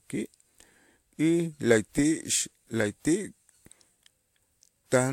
ki' y la'ayti' la'ayti' tan